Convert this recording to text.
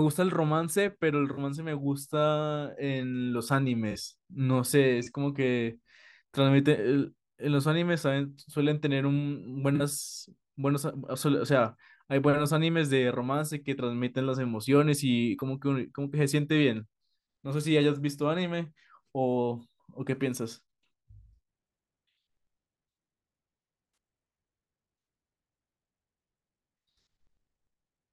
gusta el romance, pero el romance me gusta en los animes. No sé, es como que transmite. el- en los animes saben- suelen tener un, buenas, buenos, a- suele- o sea, hay buenos animes de romance que transmiten las emociones y como que, un- como que se siente bien. No sé si hayas visto anime o, o qué piensas.